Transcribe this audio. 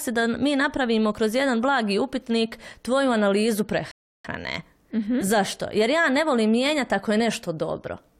da mi napravimo kroz jedan blagi upitnik tvoju analizu prehrane. Mhm. Zašto? Jer ja ne volim mijenjati ako je nešto dobro